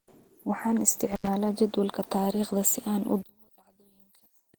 Waxaan isticmaalaa jadwalka taariikhda si aan u duubo dhacdooyinka.